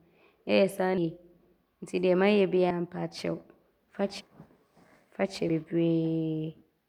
Ɔyɛ saa yie nti deɛ mayɛ biaa mpaakyɛw fa kyɛm. Fa kyɛm bebree.